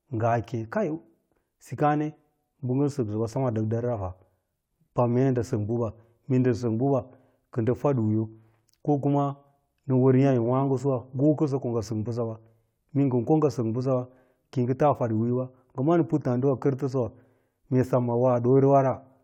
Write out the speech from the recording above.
ngaa kem kai sikaa ne bɚ ngɚn sɚksɚba yi semaa ɗɚɗara fa pam mee nɗɚ sɚ ɓɚɓa mee ndɚn sɚk bɚba kɚ nda fad wiiyo ko kuma nɚ wɚr yààyǒ wààgo suwa ngo kɚnso ko ngɚ sɚk bɚsɚwa ki yi taa fadirinyo, ngɚ malàn puttààdin yi kɚrtɚsɚwa mee semma wa doore wara